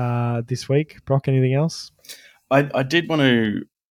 uh, this week. Brock, anything else? I, I did want to